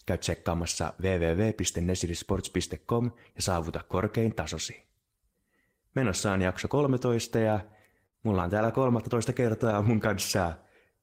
Käy tsekkaamassa www.nesirisports.com ja saavuta korkein tasosi. Menossa on jakso 13 ja mulla on täällä 13 kertaa mun kanssa